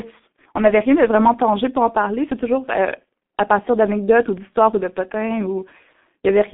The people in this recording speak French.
on n'avait rien de vraiment tangible pour en parler. C'est toujours euh, à partir d'anecdotes ou d'histoires ou de potins ou il n'y avait